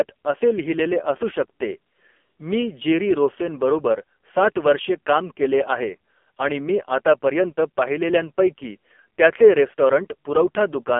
असे लिहिलेले असू शकते, 'मी जेरी रोसेनबरोबर सात वर्षे काम केले आहे आणि मी आतापर्यंत पाहिलेल्यांपैकी त्याचे रेस्टॉरंट पुरवठा दुकान